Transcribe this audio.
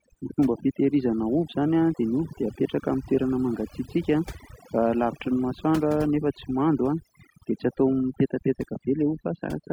Ny fomba fitahirizana ovy izany an, ny ovy dia apetraka amin'ny toerana mangatsiatsika, lavitry ny masoandro nefa tsy mando an, dia tsy atao mipetapetaka be ilay ovy fa saratsarahana